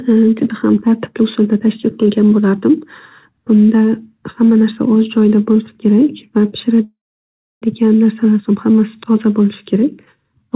juda tartibli usulda tashkil qilgan bo'lar edim. Bunda hamma narsa o'z joyida bo'lishi kerak. Va pishiradigan narsalar ham hammasi toza bo'lishi kerak.